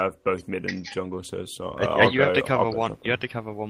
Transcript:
have both mid and jungle, so it's not. Uh, uh you go, have to cover one. You have to cover one